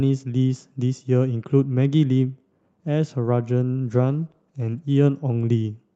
list this year include Maggie Lim S Rajendran and Ian Ong Li